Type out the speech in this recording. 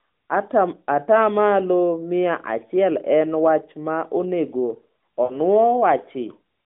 ata malo mia achiel en wach ma onego onuo wachi?